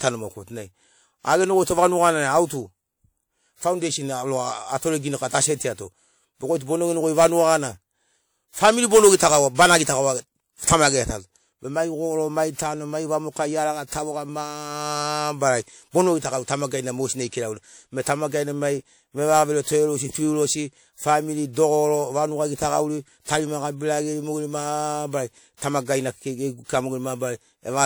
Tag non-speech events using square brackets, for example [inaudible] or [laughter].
atanu maukato nai agenogoito vanuga gana nai au tu faundeisin logo [hesitation] atore ginikauato asetiato be goitu bono genogoi vanuga gana famili bono gitagaua bana gitagaua ge tamagai etato. Bena mai goro mai tano ma vamoka iaraga tavoga mabarari bono gitagauri tamagai na mogesina ikiraguto. Be tamagai na mai vevagavere torerosi fiulosi famili dogoro vanuga gitagauri tarima gabi rageri mogeri mabarari tamagai na kekei gegu kika mogeri mabarari evaga